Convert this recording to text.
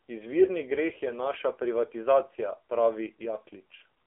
Izvirni greh je naša privatizacija, pravi Jaklič.